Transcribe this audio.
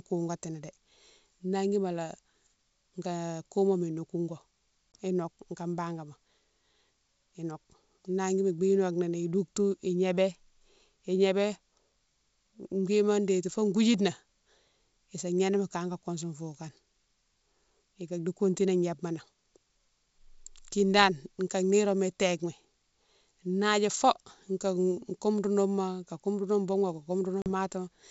kouguatini dé nanguima lé ka koumoma nokougo inoke ka bangama inoke, nanguima bi noke nini idougtou ignébé ignébé gouilma déti fo gouildjina isa gnénami ka ka kousoune fougane, ikadi kontiné gnébe nan, kine dane ka niroma téke mi nadjé fo ka kombroma, ka kombroma boughe ma, ka kombroma mati.